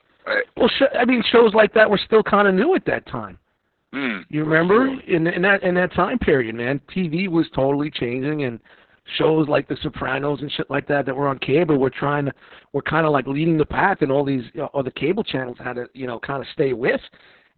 I, well sh- i mean shows like that were still kind of new at that time mm, you remember sure. in, in that in that time period man tv was totally changing and shows like the sopranos and shit like that that were on cable were trying to were kind of like leading the pack and all these you uh, know, all the cable channels had to you know kind of stay with